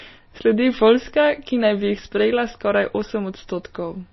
Sledi Poljska, ki naj bi jih sprejela skoraj osem odstotkov.